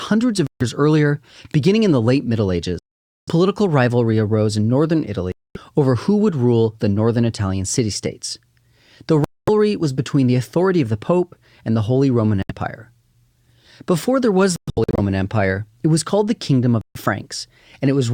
hundreds of years earlier, beginning in the late Middle Ages, political rivalry arose in northern Italy over who would rule the northern Italian city states. The rivalry was between the authority of the Pope and the Holy Roman Empire. Before there was the Holy Roman Empire, it was called the Kingdom of Franks, and it was